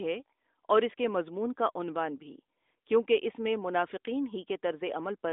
ہے اور اس کے مضمون کا عنوان بھی، کیونکہ اس میں منافقین ہی کے طرز عمل پر